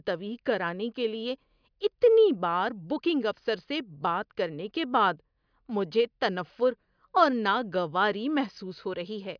ملتوی کرانے کے لیے اتنی بار بکنگ افسر سے بات کرنے کے بعد مجھے تنفر اور ناگواری محسوس ہو رہی ہے۔